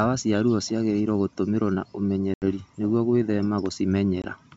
cia ruo ciangĩrĩirwo gũtũmirwo na ũmenyereri nĩguo gwĩthema gũcimenyera